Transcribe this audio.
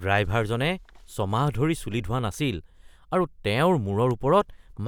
ড্ৰাইভাৰজনে ছমাহ ধৰি চুলি ধোৱা নাছিল আৰু তেওঁৰ মূৰৰ ওপৰত